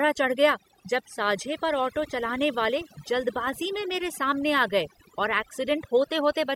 चढ़ गया जब साझे पर ऑटो चलाने वाले जल्दबाजी में मेरे सामने आ गए और ऐक्सीडेंट होते होते